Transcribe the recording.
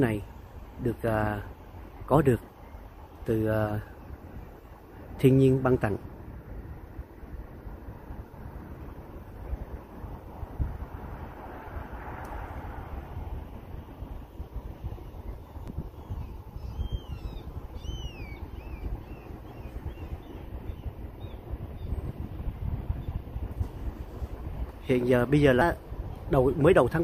này được có được từ thiên nhiên ban tặng hiện giờ bây giờ là đã đầu mới đầu tháng